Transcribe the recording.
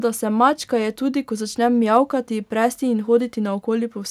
da sem mačka, je tudi, ko začnem mijavkati, presti in hoditi naokoli po